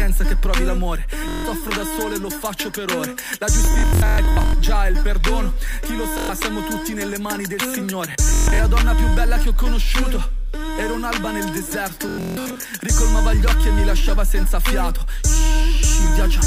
che provi l'amore soffro da solo e lo faccio per ore La giustizia equa, già è il perdono Chi lo sa, siamo tutti nelle mani del Signore È la donna più bella che ho conosciuto era un'alba nel deserto muto Ricolmava gli occhi e mi lasciava senza fiato Shhh, il viaggio è